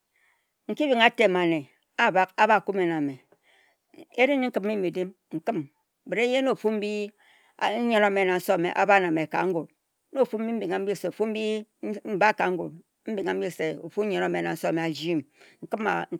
Nki bing atema nne abak, ahba kume na meh. Erie nji nkima eyim-edim nkim, meh se na ofu mbi nyen omeh na nse omeh abae na meh ka ngun na ofu mbi meh mbae ka ngun mbingha mbi se ofu nyen-omeh na nse-omeh ajie-m. Nkim-eyime